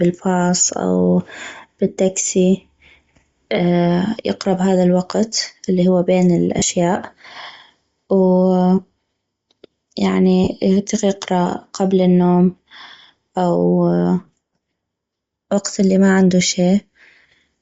بالباص او بالتكسي يقرا بهذا الوقت الي هو بين الاشياء ويعني يطيق يقرا قبل النوم او وقت الي ما عندو شي